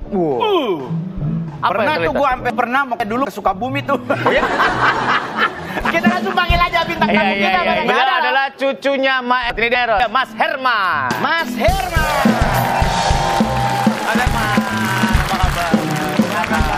Wow. Uh. Apa pernah tuh gue sampai dulu pernah mau ke Sukabumi tuh. kita langsung kan panggil aja bintang iya, tamu iya, kita. Iya, iya. Beliau adalah, adalah cucunya Maerot. Ini dia Mas Herma. Mas Herma.